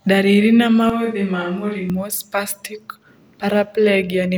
Ndariri na maũthĩ ma mũrimũ Spastic paraplegia nĩ marikũ?